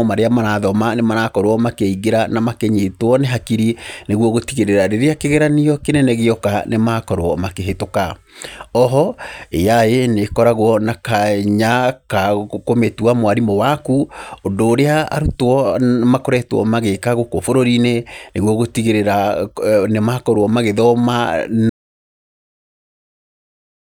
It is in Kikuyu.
marĩa marathoma nĩ marakorwo makĩingĩra na makĩnyitwo nĩ hakiri, nĩgũo gũtigĩrĩra rĩrĩa kĩgeranio kĩnene gĩoka nĩ makorwo makĩhĩtũka. Oho, AI nĩ ĩkoragwo na kanya ka kũmĩtua mwarimũ waku, ũndũ ũrĩa arutwo makoretwo magĩka gũkũ bũrũri-inĩ nĩgũo gũtigĩrĩra nĩ makorwo magĩthoma, na matangĩkorwo